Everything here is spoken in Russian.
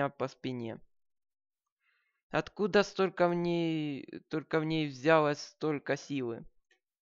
по спине. Откуда столько в ней, только в ней взялось столько силы?